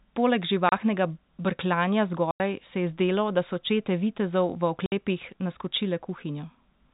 Poleg živahnega brkljanja zgoraj se je zdelo, da so čete vitezov v oklepih naskočile kuhinjo.